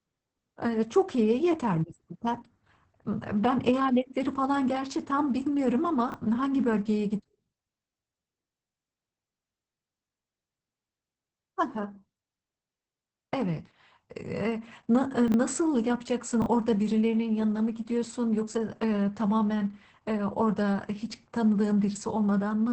E, çok iyi yeterli zaten. Ben eyaletleri falan gerçi tam bilmiyorum ama hangi bölgeye gidiyorsun? Evet. Ee, na- e, nasıl yapacaksın? Orada birilerinin yanına mı gidiyorsun? Yoksa e, tamamen e, orada hiç tanıdığın birisi olmadan mı